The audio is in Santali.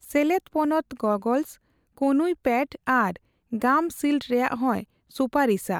ᱥᱮᱞᱮᱫ ᱯᱚᱱᱚᱛ ᱜᱚᱜᱚᱞᱥ, ᱠᱚᱱᱩᱭ ᱯᱮᱰ ᱟᱨ ᱜᱟᱢ ᱥᱤᱞᱰ ᱨᱮᱭᱟᱜ ᱦᱚᱸᱭ ᱥᱩᱯᱟᱨᱤᱥᱟ᱾